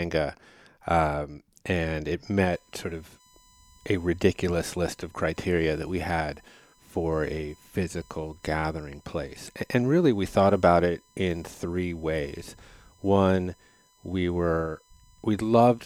um, and it met sort of a ridiculous list of criteria that we had for a physical gathering place. And really, we thought about it in three ways. One, we were we loved